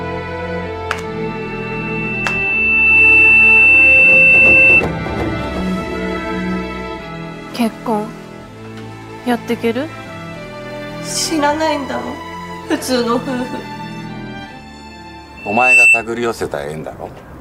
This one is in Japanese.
結婚やってける知らないんだもん普通の夫婦お前が手繰り寄せた縁だろ